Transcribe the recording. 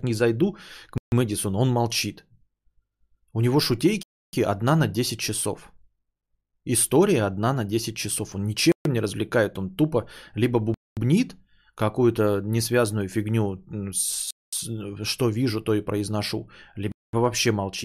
не зайду к Мэдисону, он молчит. У него шутейки одна на 10 часов. История одна на 10 часов. Он ничем не развлекает, он тупо либо бубнит какую-то несвязанную фигню, что вижу, то и произношу, либо вообще молчит